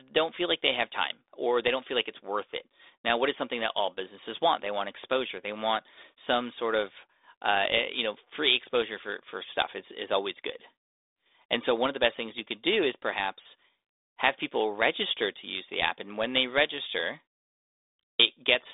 don't feel like they have time or they don't feel like it's worth it. Now, what is something that all businesses want? They want exposure. They want some sort of uh, eh, you know, free exposure for for stuff is is always good. And so one of the best things you could do is perhaps have people register to use the app, and when they register, it gets